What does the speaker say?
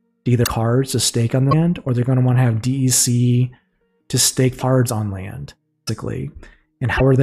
to either cards to stake on the land, or they're going to want to have DEC to stake cards on land, basically. And how are they